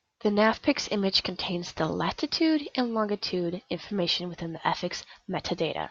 The NavPix image contains the latitude and longitude information within the Exif metadata.